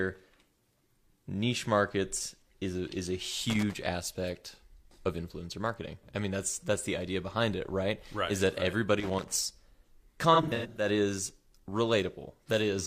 here. Niche markets is a, is a huge aspect of influencer marketing. I mean, that's that's the idea behind it, right? Right. Is that right. everybody wants content that is relatable, that is